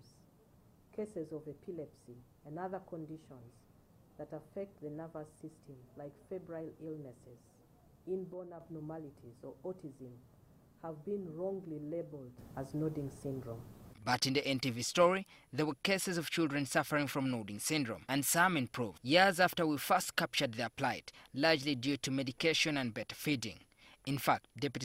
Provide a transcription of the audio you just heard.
cases of epilepsy and other conditions that affect the nervous system, like febrile illnesses, inborn abnormalities or autism have been wrongly labeled as nodding syndrome. But in the NTV story, there were cases of children suffering from nodding syndrome, and some improved years after we first captured their plight, largely due to medication and better feeding. In fact, Deputy